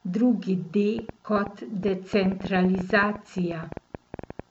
Drugi D kot decentralizacija.